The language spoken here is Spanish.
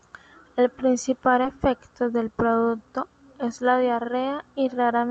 El principal efecto del producto es la Diarrea y